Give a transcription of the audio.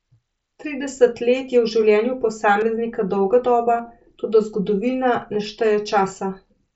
Trideset let je v življenju posameznika dolga doba, toda zgodovina ne šteje časa.